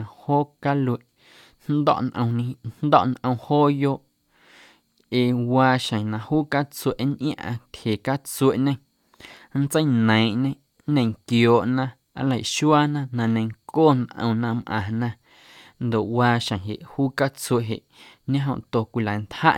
joo calueꞌ jndo̱ꞌ nꞌomni jndo̱ꞌ nꞌom jooyoꞌ ee waa xjeⁿ na juu catsueꞌ nntꞌiaⁿꞌaⁿ tyje catsueꞌñe nntseineiiⁿꞌñe nñenquiooꞌna, nlaxuaana na neiⁿnco nꞌomna mꞌaⁿna ndoꞌ waa xjeⁿ jeꞌ juu catsueꞌ jeꞌ ñejomto cwilantjaꞌndyeyoꞌ